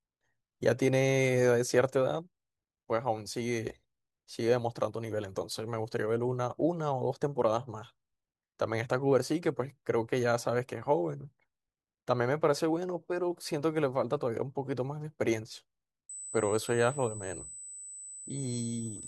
ya tiene de cierta edad, pues aún sigue, sigue demostrando nivel. Entonces me gustaría ver una, una o dos temporadas más. También está Kubersi, que pues creo que ya sabes que es joven. También me parece bueno, pero siento que le falta todavía un poquito más de experiencia. Pero eso ya es lo de menos. Y